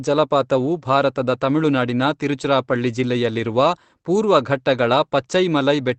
ಜಲಪಾತವು ಭಾರತದ ತಮಿಳುನಾಡಿನ ತಿರುಚಿರಾಪಳ್ಳಿ ಜಿಲ್ಲೆಯಲ್ಲಿರುವ ಪೂರ್ವ ಘಟ್ಟಗಳ ಪಚ್ಚೈಮಲೈ